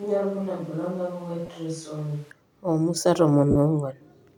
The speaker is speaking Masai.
Kainyio irbulabul onaapuku etrisomy oomusa tomon oong'uan?